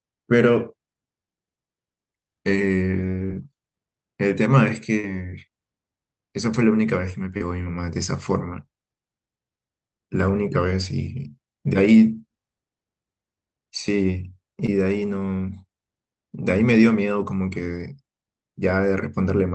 Pero eh, el tema es que esa fue la única vez que me pegó mi mamá de esa forma, la única vez y de ahí sí, y de ahí no, de ahí me dio miedo como que ya de responderle